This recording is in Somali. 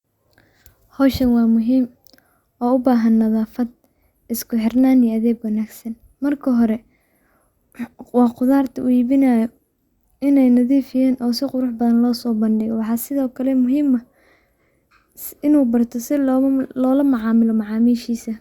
Hoshan wa muhim oo ubahan nadafat isku xirnan iyo adeg wanagsan marka hore wa qudarta u ibinayo inay nadif yihin oo si qurax badan lo so bango ,wxa sithi o kale muhim ah inu barto si lolamacamilo macamishisa.